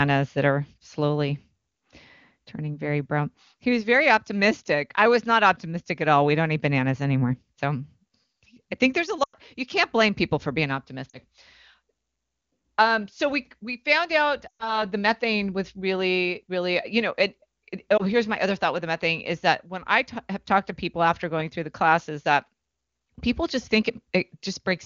bananas that are slowly turning very brown. He was very optimistic. I was not optimistic at all. We don't eat bananas anymore. So I think there's a lot you can't blame people for being optimistic. Um, so we we found out the methane was really really you know it, it, oh here's my other thought with the methane is that when I t- have talked to people after going through the classes that people just think it, it just breaks